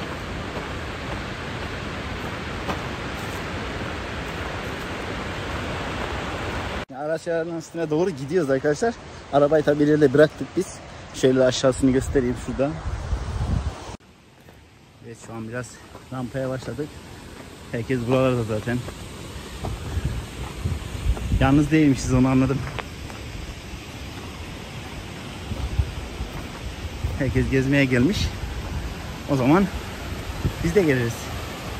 Araç ayarının üstüne doğru gidiyoruz arkadaşlar. Arabayı tabi ileride bıraktık biz. Şöyle aşağısını göstereyim şuradan. Evet şu an biraz rampaya başladık. Herkes buralarda zaten. Yalnız değilmişiz onu anladım. Herkes gezmeye gelmiş. O zaman biz de geliriz.